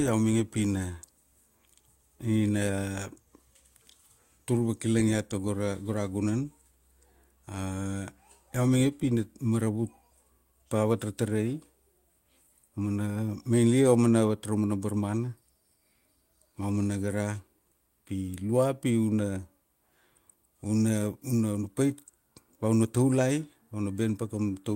iau mainge pi na, ina, turvakilang iat togo ra gora gunan, iau mainge pina maravut pa avat ra tarai, mana meinli aumana avat raumana barmana, ma aumana gara, pi lua pi una, una, una pait ba una taulai ba una ben pa koum